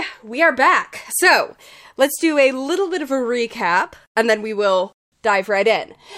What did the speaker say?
we are back. So let's do a little bit of a recap, and then we will dive right in.